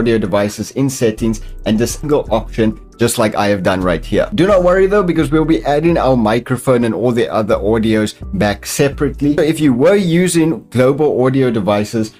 audio devices in settings and disable single option just like I have done right here. Do not worry though, because we'll be adding our microphone and all the other audios back separately. So if you were using global audio devices,